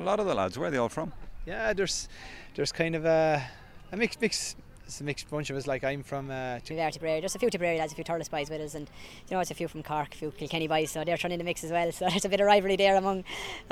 lot of the lads? Where are they all from? Yeah, there's there's kind of a, a mix mix it's a mixed bunch of us. Like I'm from uh, Toomevara, Tipperary. There's a few Tipperary lads, a few Thurles boys with us, and you know it's a few from Cork, a few Kilkenny boys. So they're thrown in the mix as well. So there's a bit of rivalry there among